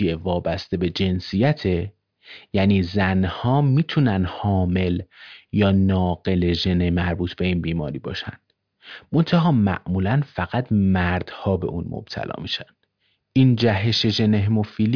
وابسته به جنسیت یعنی زنها میتونن حامل یا ناقل ژن مربوط به این بیماری باشن منتها معمولا فقط مردها به اون مبتلا میشن این جهش هموفیلی